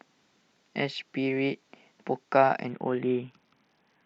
Espirit Pokka and Olay